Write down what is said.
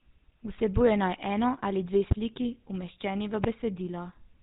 Vsebuje naj eno ali dve sliki, umeščeni v besedilo.